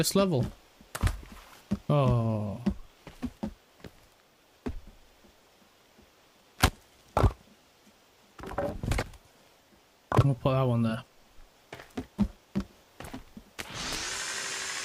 this level. Oh.